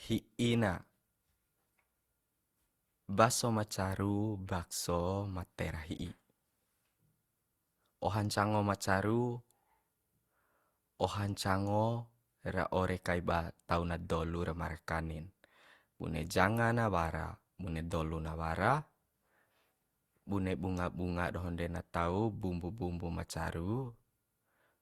hi'i na baso ma caru bakso ma tera hi'in oha ncango ma caru oha ncango ra ore kaiba tau na dolu ra markanin bune janga na wara bune dolu na wara bune bunga bunga dohon de na tau bumbu bumbu ma caru